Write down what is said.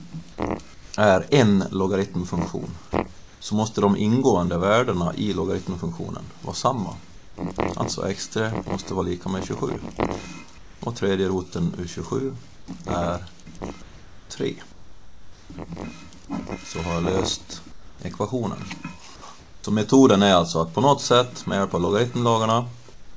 är en logaritmfunktion så måste de ingående värdena i logaritmfunktionen vara samma. Alltså x3 måste vara lika med 27. Och tredje roten ur 27 är 3 så har jag löst ekvationen. Så metoden är alltså att på något sätt med hjälp av logaritmlagarna